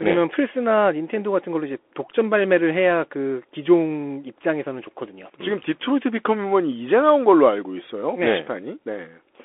왜냐면 네. 플스나 닌텐도 같은 걸로 이제 독점 발매를 해야 그 기종 입장에서는 좋거든요. 지금 음. 디트로이트 비컴 휴먼이 이제 나온 걸로 알고 있어요. 네. PC판이. 네.